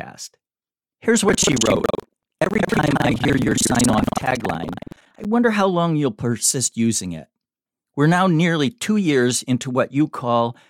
Here's what she wrote Every time I hear your sign off tagline, I wonder how long you'll persist using it. We're now nearly two years into what you call